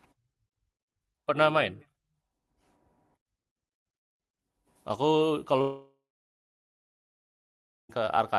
Pernah main? Aku kalau